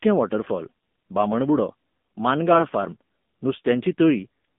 waterfall, Bamanbudo, Mangal farm, नुस्त्यांचीं तळीं,